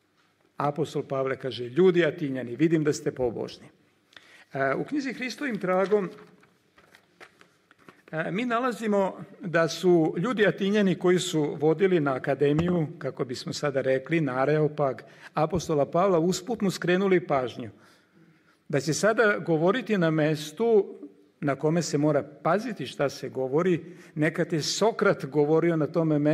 Apostol Pavle kaže, ljudi Atinjani, vidim da ste pobožni. E, u knjizi Hristovim tragom e, mi nalazimo da su ljudi Atinjani koji su vodili na akademiju, kako bismo sada rekli, na Areopag, apostola Pavla, usputno skrenuli pažnju da će sada govoriti na mestu na kome se mora paziti šta se govori. Nekad je Sokrat govorio na tome